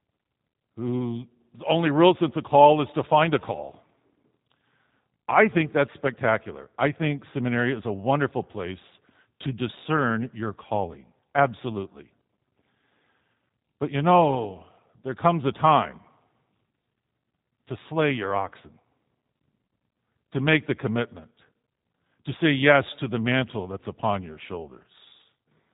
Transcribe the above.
whose only real sense of call is to find a call. I think that's spectacular. I think seminary is a wonderful place to discern your calling. Absolutely. But you know, there comes a time to slay your oxen, to make the commitment, to say yes to the mantle that's upon your shoulders,